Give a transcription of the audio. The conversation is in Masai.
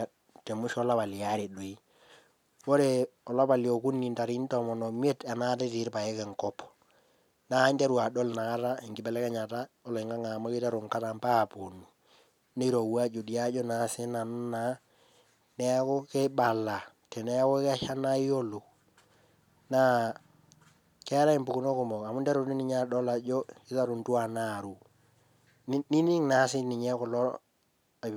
te musho elapa le oare doi. Ore olapa le okuni intarikini tomon oimiet anata etii irpaek enkop. Naaku interu adol inakata enkibelekenyata oloingange amu keiteru inkatambo aaponu, neirewuaju dei ajo naa sii nanu naa, neaku keibala, teneaku kesha naaku iyolou, naa keatae impukunot kumok amu interu ninye adol ajo eitaru intuan aaru, nining naa sii ninye kulo